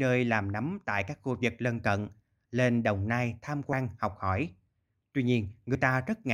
nơi làm nắm tại các khu vực lân cận lên đồng nai tham quan học hỏi tuy nhiên người ta rất